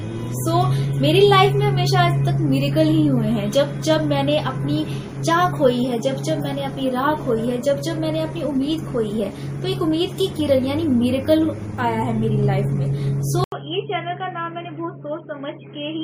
सो मेरी लाइफ में हमेशा आज तक मेरेकल ही हुए हैं जब जब मैंने अपनी चाह खोई है जब जब मैंने अपनी राह खोई है जब जब मैंने अपनी उम्मीद खोई है तो एक उम्मीद की किरण यानी मेरेकल आया है मेरी लाइफ में सो so, ये चैनल का नाम मैंने बहुत सोच समझ के ही